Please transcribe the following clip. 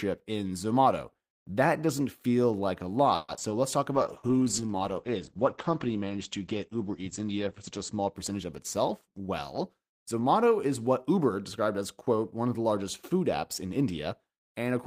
in Zomato. That doesn't feel like a lot. So let's talk about who Zomato is. What company managed to get Uber Eats India for such a small percentage of itself? Well, Zomato is what Uber described as, quote, one of the largest food apps in India. And